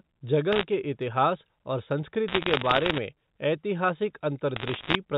जगह के इतिहास और संस्कृति के बारे में ऐतिहासिक अंतर्दृष्टि